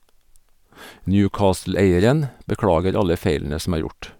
Newcastle-eieren beklager alle feilene som er gjort.